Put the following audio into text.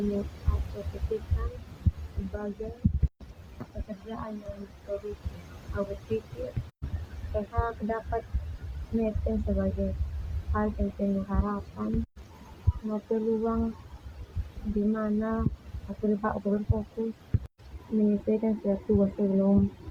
mengasosiasikan sebagai pekerjaan yang produktif. Au berpikir fai hak dapat fai hak meten sebagai faik yang penuh harapan no peluang dimana hatoli bauk ka menyelesaikan tugas tugas ah sebelum